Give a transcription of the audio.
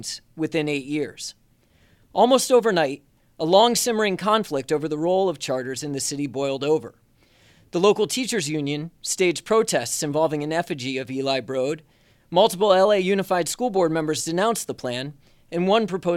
within eight years. Almost overnight, a long simmering conflict over the role of charters in the city boiled over. The local teachers union staged protests involving an effigy of Eli Broad Multiple LA Unified School Board members denounced the plan, and one proposed